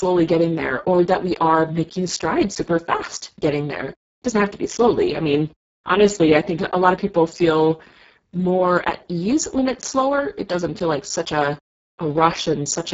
slowly getting there, or that we are making strides super fast getting there. It doesn't have to be slowly. I mean, honestly, I think a lot of people feel more at ease when it's slower. It doesn't feel like such a a rush and such